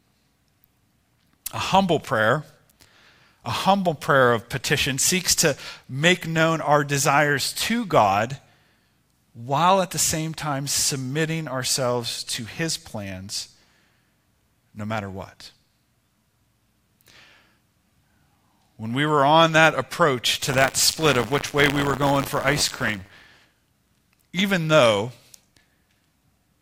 A humble prayer, a humble prayer of petition, seeks to make known our desires to God while at the same time submitting ourselves to His plans no matter what. when we were on that approach to that split of which way we were going for ice cream, even though